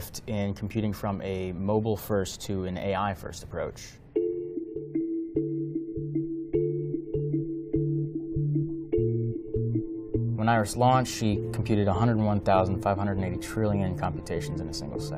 shift in computing from a mobile first to an AI first approach. When Iris launched, she computed 101,580 trillion computations in a single